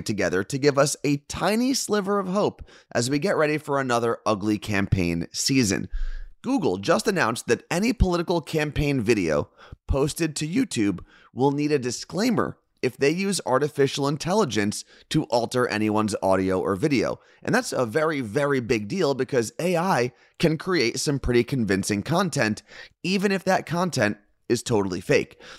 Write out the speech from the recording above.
together to give us a tiny sliver of hope as we get ready for another ugly campaign season. Google just announced that any political campaign video posted to YouTube will need a disclaimer if they use artificial intelligence to alter anyone's audio or video. And that's a very, very big deal because AI can create some pretty convincing content, even if that content is totally fake.